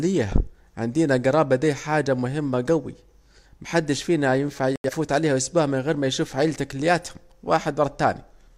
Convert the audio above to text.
ايه، الجرابة دي عندينا حاجة مهمة جوي، محدش فينا ينفع يفوت عليه اسبوع من غير ما يشوف عيلته كلياتهم واحد ورا التاني